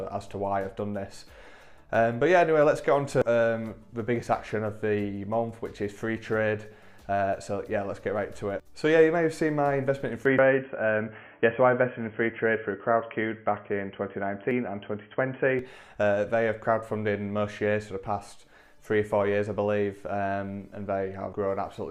as to why I've done this. Um, but yeah, anyway, let's get on to um, the biggest action of the month, which is Freetrade. Uh, so yeah, let's get right to it. So yeah, you may have seen my investment in Freetrade. Um, yeah, so I invested in Freetrade through Crowdcube back in 2019 and 2020. Uh, they have crowdfunded most years for the past three or four years, I believe, um, and they have grown absolutely